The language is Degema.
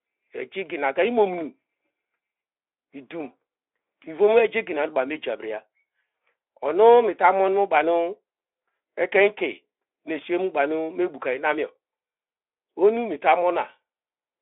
eji ginaka imomumu idim ivom eji gina mejarriya onu meta mon bamu ekeiny iki mesttrie nu baru mebuka inamyo oho mu irritanona